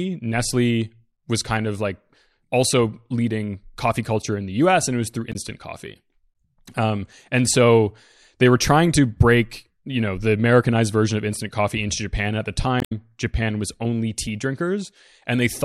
Nestle was kind of like also leading coffee culture in the U.S. and it was through instant coffee. Um, and so, they were trying to break you know the americanized version of instant coffee into japan at the time japan was only tea drinkers and they